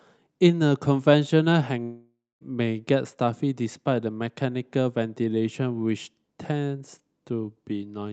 in a conventional hangar may gets stuffy despite the mechanical ventilation which tends to be